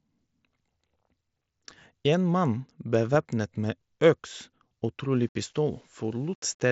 En mann bevæpnet med øks og trolig pistol forlot stedet